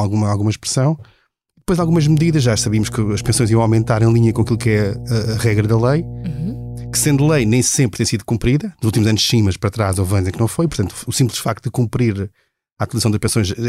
alguma, alguma expressão. Depois algumas medidas, já sabíamos que as pensões iam aumentar em linha com aquilo que é a, a regra da lei, uhum. que sendo lei nem sempre tem sido cumprida, nos últimos anos sim, mas para trás houve anos em que não foi, portanto o simples facto de cumprir a atualização de pensões